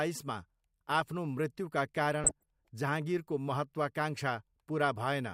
सत्ताइसमा आफ्नो मृत्युका कारण, जहाँगिरको महत्त्वाकाङ्क्षा पुरा भएन।